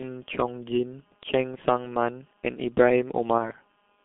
Oon Chong Jin Cheng Tsang Man and Ibrahim Omar